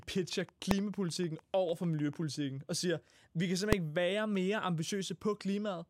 pitcher klimapolitikken over for miljøpolitikken og siger, vi kan simpelthen ikke være mere ambitiøse på klimaet,